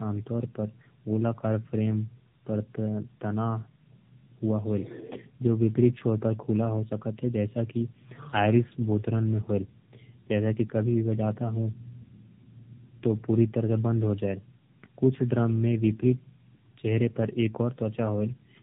आम तौर पर प्लास्टिक से भी बनेल। सिर के कंपन से पूरा ड्रम हिलजायल। ऊपर और नीचे के सिर के ये कंपन हवा में कंपन पैदा करेल। जो ध्वनि बन जायल हैं और अंतत। जब सिर का कंपन कम हो जाता है। तो ध्वनि